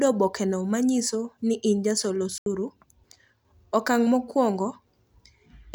obokeno manyiso ni in ja solosuru , okang' mokuongo,